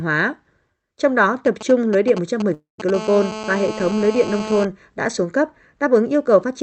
Hóa, trong đó tập trung lưới điện 110 kV và hệ thống lưới điện nông thôn đã xuống cấp, đáp ứng yêu cầu phát